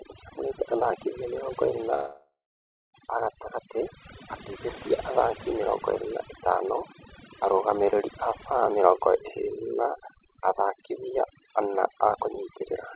nĩyamũrĩte athakithia mĩrongo ĩrĩ na a gatagatĩ , ateithereria athakithia mĩrongo itano, arũgamĩrĩri a var mĩrongo ĩrĩ na athakithia ana a kũnyiterera.